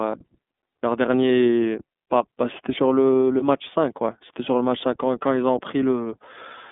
euh, leur dernier, pas, pas- c'était sur le, le match cinq ouais. C'était sur le match 5 Quand, quand ils ont pris le,